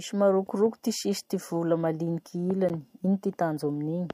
Misy marokoroko ty sisy ty vola maliniky ilany. Ino ty tanjo amin'igny?